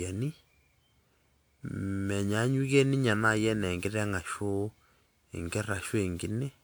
ropiyaiani, menyaanyukie ninye nai enaa enkiteng' ashu enker ashu enkine,